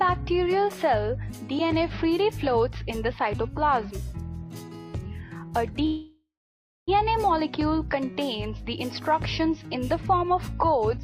bacterial cell, DNA freely floats in the cytoplasm. A DNA molecule contains the instructions in the form of codes